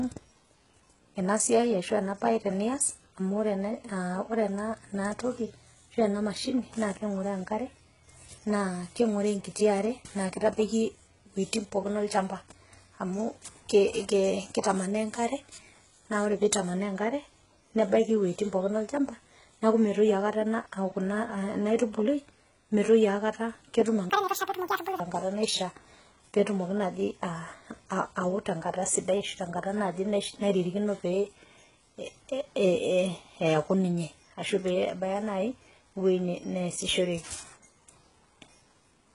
ena siai ashu ena bae tenias amu ore ene ore ena toki ore ena mashini naa kengoroo enkare naa kengoroo enkiti are naa kitabaiki iwuetin pookin olchamba amu ke kitamanaa enkare naa ore pitamanaa enkare nebaiki iwuetin pookin olchamba neaku motoyu aikata kuna ena aitubului ,metoyu aikata ketum enkare naitosha etumoki atubulu tenkata naishiaa ,petumoki naji ao tenkata sidai ashu naji tenkata nairirikino pe aku ninye ashu pebaya nai ewuei neasishoreki.